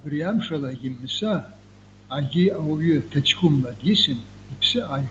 Абри амшалагьы Мыса, агьи ауаҩы ҭаҷкәымла дисын, иԥсы